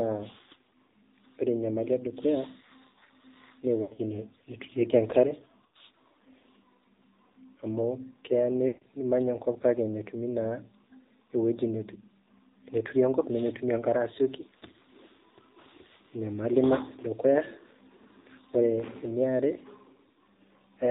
na ore nyamalitin edukuya na keya nimany enkop ninepu ewoi naturu enkop nemetii enkare asioki enyamali ina edukuya ore eniare keya